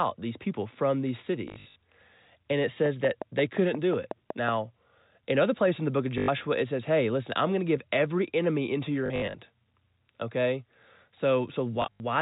these people from these cities. And it says that they couldn't do it. Now, in other places in the book of Joshua, it says, hey, listen, I'm going to give every enemy into your hand. Okay? So, so why, why